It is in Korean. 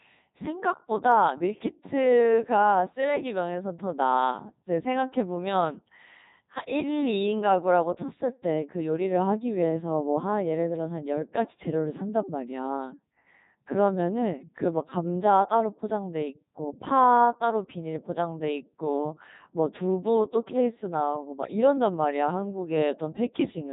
생각보다 밀키트가 쓰레기 면에선 더 나아. 이제 생각해보면, 하- 1, 2인 가구라고 쳤을 때 그 요리를 하기 위해서 뭐, 하, 예를 들어서 한 10가지 재료를 산단 말이야. 그러면은 그 뭐 감자 따로 포장돼 있고 파 따로 비닐 포장돼 있고 뭐 두부 또 케이스 나오고 막 이런단 말이야 한국의 어떤 패키징은